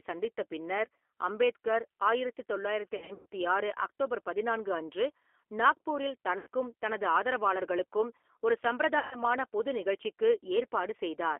சந்தித்த பின்னர், அம்பேத்கர் ஆயிரத்து தொள்ளாயிரத்து ஐம்பத்தி ஆறு அக்டோபர் பதினான்கு அன்று நாக்பூரில் தனக்கும் தனது ஆதரவாளர்களுக்கும் ஒரு சம்பிரதாயமான பொது நிகழ்ச்சிக்கு ஏற்பாடு செய்தார்.